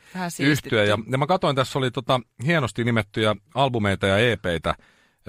yhtyä. Ja, ja mä katsoin, tässä oli tota, hienosti nimettyjä albumeita ja EPitä. Uh,